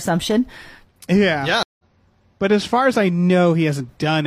assumption. Yeah, yeah. But as far as I know, he hasn't done